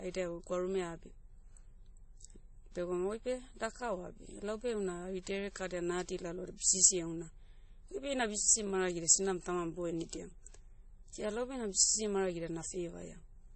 haida e gwarume abi. Begoum oibe, daka oabi. Laube una hari dere kadia nadi lalodi bisisi euna. Oibe ina bisisi maragidia sinam tamam bohenidiam. Ia laube na bisisi maragidia na feivaiam.